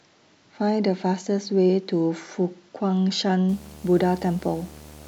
Find The fastest Way to Fo Guang Shan Buddha Temple